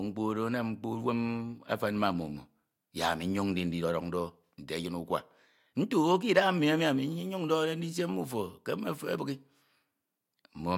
mkpo do, anam mkpo afam ma mmimo, yak ami nyoñ ndi ndidọduñ do nte eyin nkwa. Nte oooh ke idaha mmi ami nnyun dọhọde ndisie mmufe ke ebighi. Mmo